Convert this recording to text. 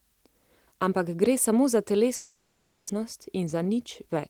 Ampak gre samo za telesno privlačnost in za nič